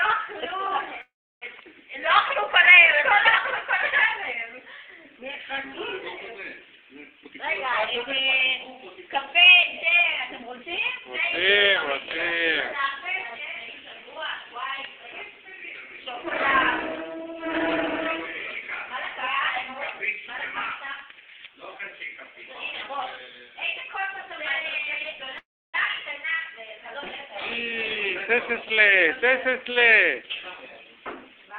רגע, Pues, ah, ¡Sí! sessesle.